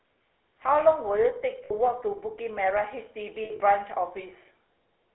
how long will it take to walk to Bukit Merah H D B Branch Office